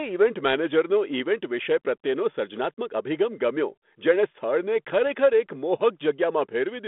event મેનેજરનો event વિષય પ્રત્યેનો સર્જનાત્મક અભિગમ ગમ્યો, જેણે સ્થળને ખરેખર એક મોહક જગ્યામાં ફેરવી